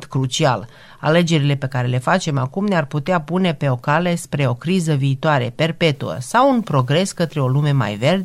crucial. Alegerile pe care le facem acum ne-ar putea pune pe o cale spre o criză viitoare, perpetuă, sau un progres către o lume mai verde